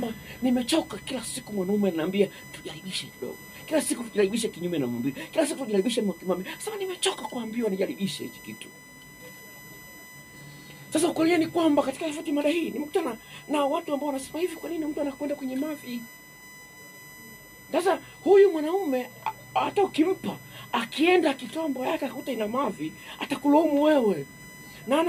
nimechoka, kila siku mwanaume ananiambia tujaribishe kidogo, kila siku tujaribishe kinyume na maumbile, kila siku tujaribishe kimambi. Sasa nimechoka kuambiwa nijaribishe hichi kitu. Sasa ukweli ni kwamba katika hifadhi mada hii nimekutana na watu ambao wanasema hivi, kwa nini mtu anakwenda kwenye mavi? Sasa huyu mwanaume hata ukimpa, akienda akitoa mboga yake akakuta ina mavi, atakulaumu wewe na